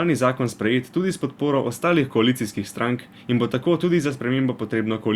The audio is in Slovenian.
zakon sprejet, tudi s podporo ostalih koalicijskih strank in bo tako tudi za spremembo potrebno